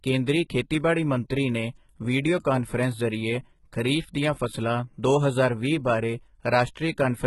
ਕੇਂਦਰੀ ਖੇਤੀਬਾੜੀ ਮੰਤਰੀ ਨੇ ਵੀਡੀਓ ਕਾਨਫ਼ਰੰਸ ਜ਼ਰੀਏ ਖ਼ਰੀਫ਼ ਦੀਆਂ ਫ਼ਸਲਾਂ ਦੋ ਹਜ਼ਾਰ ਵੀਹ ਬਾਰੇ ਰਾਸ਼ਟਰੀ ਕਾਨਫ਼ਰੰਸ